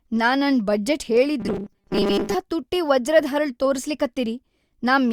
ನಾ ನನ್‌ ಬಜೆಟ್‌ ಹೇಳಿದ್ರೂ ನೀವ್‌ ಇಂಥಾ ತುಟ್ಟಿ ವಜ್ರದ್‌ ಹರಳ್‌ ತೋರಸ್ಲಕತ್ತಿರಿ, ನಾ